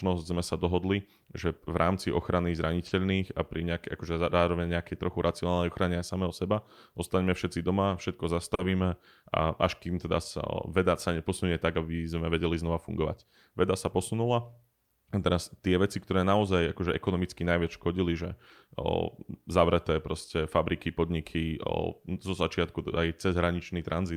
sme sa dohodli, že v rámci ochrany zraniteľných a pri nejakej, akože zároveň nejakej trochu racionálnej ochrane aj samého seba, ostaneme všetci doma, všetko zastavíme a až kým teda sa veda sa neposunie tak, aby sme vedeli znova fungovať. Veda sa posunula, teraz tie veci, ktoré naozaj akože ekonomicky najviac škodili, že o, zavreté proste fabriky, podniky, o, zo začiatku aj cezhraničný tranzit